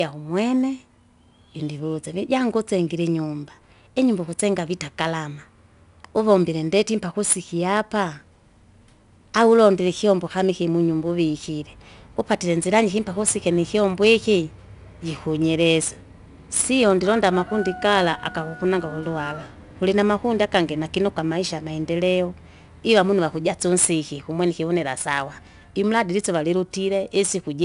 kumwene, indivuse vijangu usengire inyumba, inyumba ukutsenga vita garama, uvombile ndeti mpaka usikie apa, au ulondile ikyombo kaniki munyumba uvike, upatire nzira nyiki mpaka usike nikyombo iki, jikunyirisa, sio ndilonda amakundi gala akakukunanga kuluwala, kulinamakundi agangi nainokwa amaisha amaendeleo, ila munu vakujasa unsiki kumwene ikiunila sawa, imradi lisuva lilutire, isiku